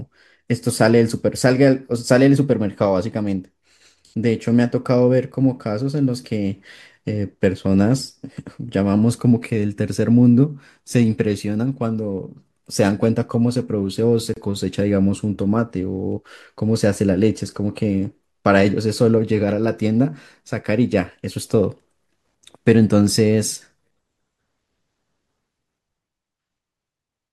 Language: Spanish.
esto sale del super, salga, el- o sea, sale del supermercado, básicamente. De hecho, me ha tocado ver como casos en los que eh, personas, llamamos como que del tercer mundo, se impresionan cuando se dan cuenta cómo se produce o se cosecha, digamos, un tomate o cómo se hace la leche. Es como que para ellos es solo llegar a la tienda, sacar y ya, eso es todo. Pero entonces,